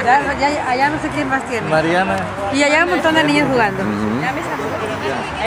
allá no sé quién más tiene. Mariana. Y allá hay un montón de niños jugando. Uh -huh. Ahí